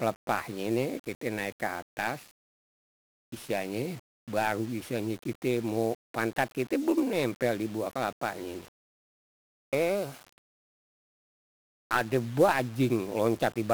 pelepahnya nih, kita naik ke atas, istilahnye baru istilahnye kite mau, pantat kita belum nempel di buah kelapanye ni, eh, ada bajing loncat di